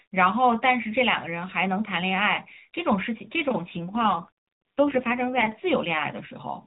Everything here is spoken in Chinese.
然后但是这两个人还能谈恋爱，这种事情，这种情况。都是发生在自由恋爱的时候，